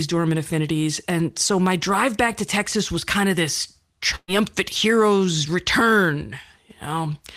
dormant affinities. And so my drive back to Texas was kind of this triumphant hero's return know. Um,